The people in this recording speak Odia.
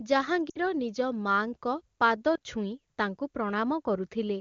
ଜାହାଙ୍ଗୀର ନିଜ ମାଆଙ୍କ ପାଦ ଛୁଇଁ ତାଙ୍କୁ ପ୍ରଣାମ କରୁଥିଲେ ।